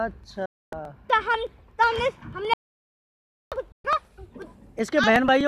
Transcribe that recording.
अच्छा तो हम तो हमने हमने कुत्ते को इसके बहन भाइयों